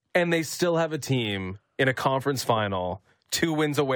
and they still have a team in a conference final two wins away